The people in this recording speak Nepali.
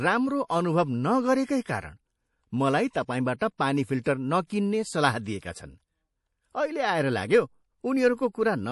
राम्रो अनुभव नगरेकै कारण मलाई तपाईँबाट पानी फिल्टर नकिन्ने सल्लाह दिएका छन्। अहिले आएर लाग्यो, उनीहरूको कुरा